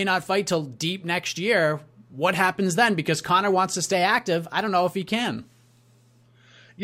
not fight till deep next year what happens then? Because Conor wants to stay active. I don't know if he can.